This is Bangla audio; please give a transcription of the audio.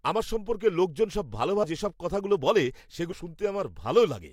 আমার সম্পর্কে লোকজন সব ভালো ভালো যেসব কথা বলে সেগুলো শুনতে আমার ভালো লাগে।